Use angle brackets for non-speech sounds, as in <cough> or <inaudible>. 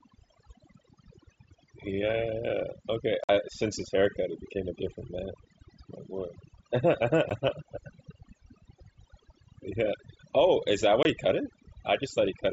Yeah, yeah. Okay, I since his haircut, he became a different man. It's my boy. <laughs> Yeah. Oh, is that why he cut it? I just thought he cut